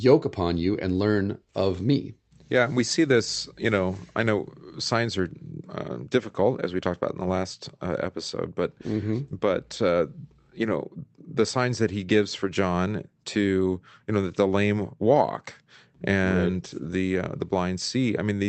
yoke upon you and learn of me yeah we see this you know i know signs are uh, difficult as we talked about in the last uh, episode but mm-hmm. but uh, you know, the signs that he gives for John to, you know, that the lame walk and right. the uh, the blind see. I mean, these